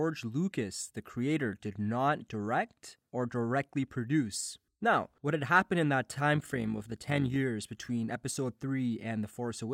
George Lucas, the creator, did not direct or directly produce. Now, what had happened in that time frame of the 10 years between episode 3 and The Force